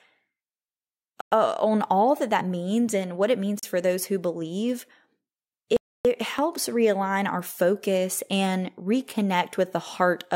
uh, on all that that means and what it means for those who believe, it helps realign our focus and reconnect with the heart